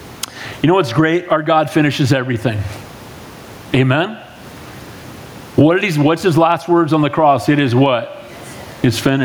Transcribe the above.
You know what's great? Our God finishes everything. Amen? What what's his last words on the cross? It is what? It's